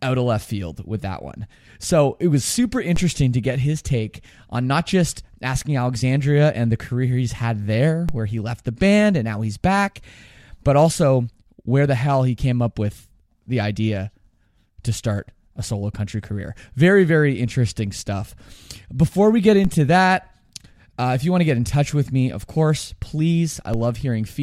out of left field with that one. So it was super interesting to get his take on not just asking Alexandria and the career he's had there, where he left the band and now he's back, but also where the hell he came up with the idea to start a solo country career. Very, very interesting stuff. Before we get into that, uh, if you want to get in touch with me, of course, please. I love hearing